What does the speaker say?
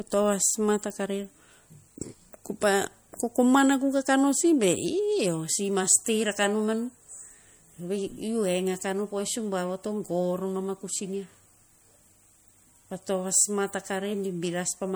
va toa va smat akah rer. Ko pah, kokoman akuk aka no si be, ih eo si mas te rakah no manuh. Eo ve to iu heng akah no po o voh e subuav to gor non ama kosin niah. Pa toa va smat akah rer bi biras